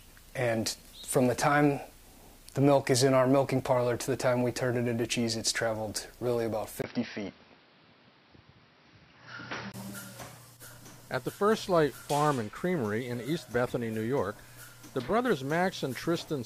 and from the time the milk is in our milking parlor to the time we turn it into cheese, it's traveled really about 50 feet. At the First Light Farm and Creamery in East Bethany, New York, the brothers Max and Tristan